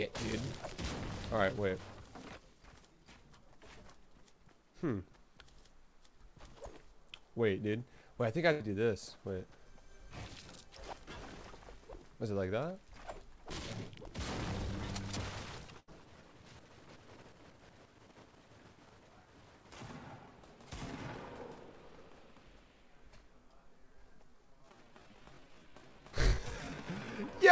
dude. Alright, wait. Hmm. Wait, dude. Wait, I think I have to do this. Wait. Was it like that?